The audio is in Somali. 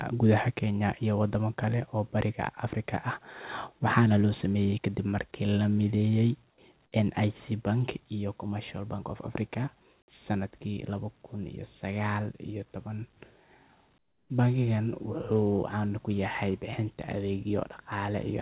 gudaha Kenya iyo wadamo kale oo Bariga Afrika ah, waxaana la sameeyay kadib markii la mideeyay NIC Bank iyo Commercial Bank of Africa sanadkii laba kun iyo sagaal iyo toban. Bangigani wuxuu caan ku yahay bixinta adeegyo dhaqaale oo